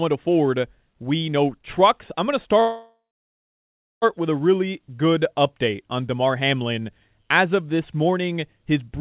Ford we know trucks. I'm going to start with a really good update on Damar Hamlin. As of this morning, his